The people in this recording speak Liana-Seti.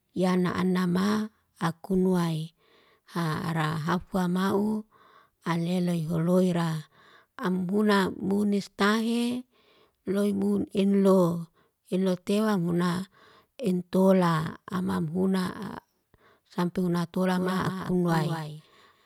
yana anamma akuway, ha ara hakuamau aleloy huloyra. Am bunan munestahi, loy bun enlo. Heloy tewa buna, entola amam hun. Sampe huna tola ma akunway.